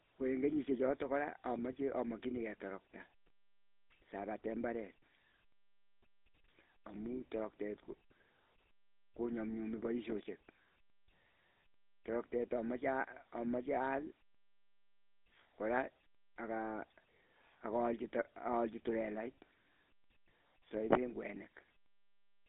Koeng kenyisie chotok kora, amache amakchinigei torokta sapate mbaret. Amuu toroktet ko nyamnyumi poisyosyek, torektet amache aal kora akalchi turelait saipen kwenit.